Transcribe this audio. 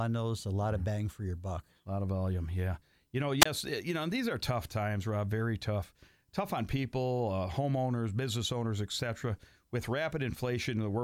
on those. A lot of bang for your buck. A lot of volume, yeah. You know, yes, eh, you know, and these are tough times, Rob. Very tough. Tough on people, uh, homeowners, business owners, etc. With rapid inflation and the